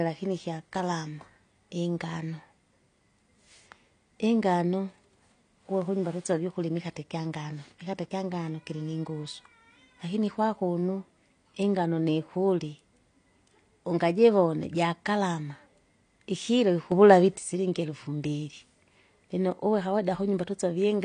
lakini ikyagarama, ingano, ingano kuwe kunyumba kusovie ukurya imikate gyangano, mikate gyangano liliningusu, lakini kwakuno, ingano nikuri, ungajivone jakalama, ikilo wikuwula wilti silingi elufu mbili, lino uwe kawaida kawida kunyumba tusavie inga-